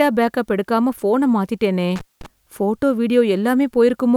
Backup எடுக்காம போன மாத்திட்டேனே. போட்டோ, வீடியோ எல்லாமே போயிருக்குமோ!